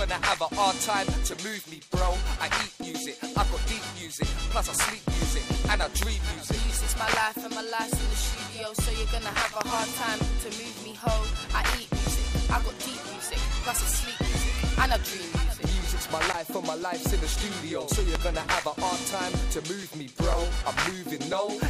gonna have a hard time to move me, bro. I eat music, I got deep music, plus I sleep music and I dream music. Music's my life and my life's in the studio, so you're gonna have a hard time to move me, ho. I eat music, I got deep music, plus I sleep music and I dream music my life and my life's in the studio. So you're gonna have a hard time to move me, bro. I'm moving, no,